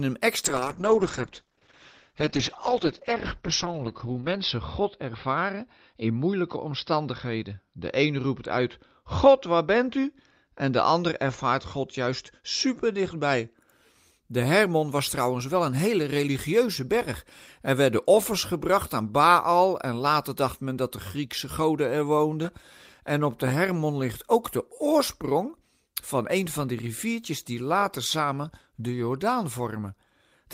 hem extra hard nodig hebt. Het is altijd erg persoonlijk hoe mensen God ervaren in moeilijke omstandigheden. De een roept uit: God, waar bent u? En de ander ervaart God juist super dichtbij. De Hermon was trouwens wel een hele religieuze berg. Er werden offers gebracht aan Baal en later dacht men dat de Griekse goden er woonden. En op de Hermon ligt ook de oorsprong van een van de riviertjes die later samen de Jordaan vormen.